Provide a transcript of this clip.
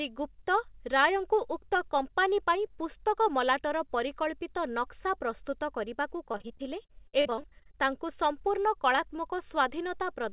ଗୁପ୍ତ ରାୟଙ୍କୁ ଉକ୍ତ କମ୍ପାନୀ ପାଇଁ ପୁସ୍ତକ ମଲାଟର ପରିକଳ୍ପିତ ନକ୍ସା ପ୍ରସ୍ତୁତ କରିବାକୁ କହିଥିଲେ ଏବଂ ତାଙ୍କୁ ସମ୍ପୂର୍ଣ୍ଣ କଳାତ୍ମକ ସ୍ୱାଧୀନତା